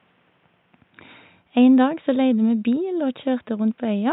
En dag så leide vi bil og kjørte rundt på øya.